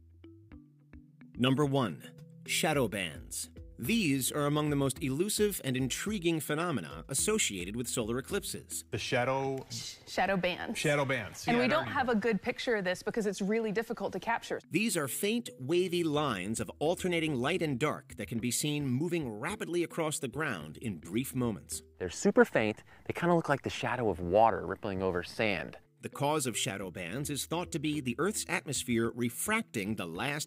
Number 1. Shadow Bands these are among the most elusive and intriguing phenomena associated with solar eclipses. The shadow... shadow bands. Shadow bands. And we don't have a good picture of this because it's really difficult to capture. These are faint, wavy lines of alternating light and dark that can be seen moving rapidly across the ground in brief moments. They're super faint. They kind of look like the shadow of water rippling over sand. The cause of shadow bands is thought to be the Earth's atmosphere refracting the last